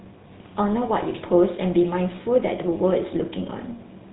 honour what you post and be mindful that the world is looking on